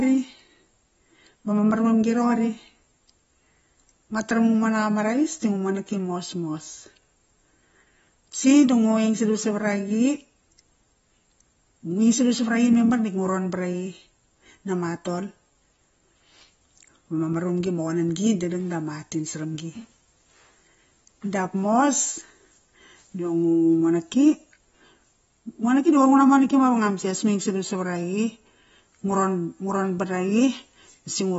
roqori, bama mar vamgi i roqor. Ngua taram ngu monak ama rice di ngu monaki mosmos. Si da ngu ingsadam savaraqi memar nitk ngu ron baraqi, nama atol. Bama marvamgi ma qonan-gi natk dangdang dama atin scramgi. Dap mos, dive ngu monaki, ngu monaki dive qoir nguna monaki mavangam. Sias ngu ingsadam savaraqi, nguron, nguron baraqi, si ngu